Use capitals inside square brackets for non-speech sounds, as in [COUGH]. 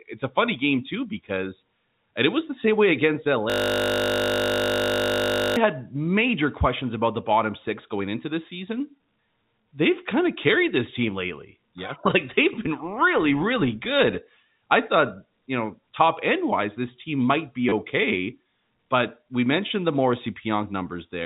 it's a funny game too because, and it was the same way against LA. had major questions about the bottom six going into this season they've kind of carried this team lately. Yeah. [LAUGHS] like they've been really, really good. I thought, you know, top end wise, this team might be okay, but we mentioned the Morrissey Pionk numbers